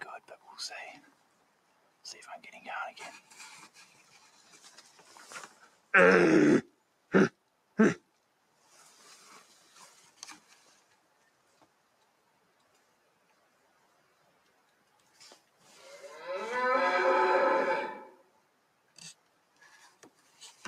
good, but we'll see. See if I can get him going again.